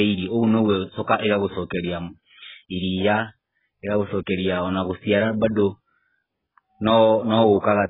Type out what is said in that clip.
irio ũgwo nogwo ĩgũcoka ĩgagũcokeria iria, ĩgagũcokeria ona gũciara bado, no ũkaga